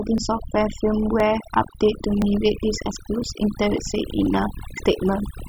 software and firmware update to mean way these exploits Intel said in A statement